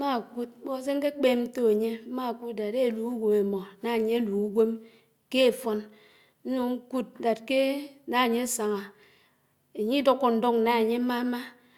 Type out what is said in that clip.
Mmàkúd mkpò sé ñké kpèb ñtó ànyé, mmákùd dáf élùwém àmmó nà ànyé sàn̄á ànyé ídúkó ñdùk nà ànyè màmà